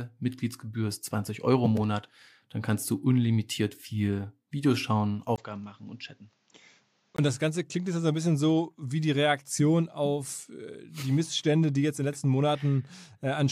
Mitgliedsgebühr ist 20 Euro im Monat. Dann kannst du unlimitiert viel Videos schauen, Aufgaben machen und chatten. Und das Ganze klingt jetzt also ein bisschen so wie die Reaktion auf äh, die Missstände, die jetzt in den letzten Monaten äh, an